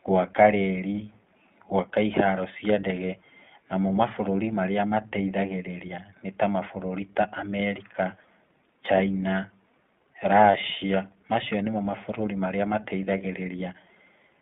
gwaka reri, gwaka iharo cia ndege, namo mabũrũri marĩa mateithagĩrĩria nĩ ta mabũrũri ta Amerika, China, Russia, macio nĩmo mabũrũri marĩa mateithagĩrĩria